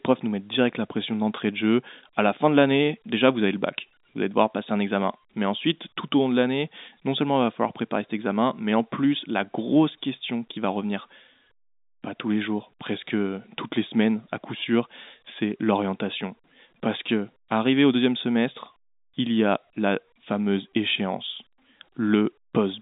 profs nous mettent direct la pression d'entrée de jeu. À la fin de l'année, déjà, vous avez le bac. Vous allez devoir passer un examen. Mais ensuite, tout au long de l'année, non seulement il va falloir préparer cet examen, mais en plus, la grosse question qui va revenir, pas tous les jours, presque toutes les semaines, à coup sûr, c'est l'orientation. Parce que, arrivé au deuxième semestre, il y a la fameuse échéance, le